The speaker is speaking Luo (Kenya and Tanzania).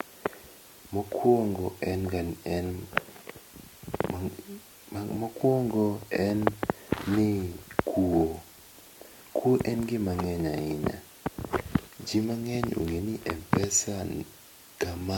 ,mokuongo en ga en, mokuongo en ni kwo. Kwo en gi mangeny ahinya. Ji mangeny ong'eyo ni mpesa ni kama